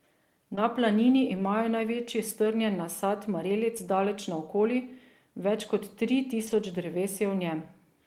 Na Planini imajo največji strnjen nasad marelic daleč naokoli, več kot tri tisoč dreves je v njem.